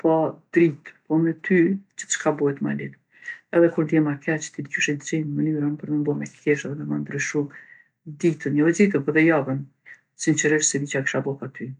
pa dritë, po me ty gjithshka bohet ma lehtë. Edhe kur t'je ma kqe ti diqysh e gjen mënyrën për me m'bo me kesh edhe me ma ndryshu ditën, jo vec ditën po edhe javën. Sinqerisht se di çka kisha bo pa ty.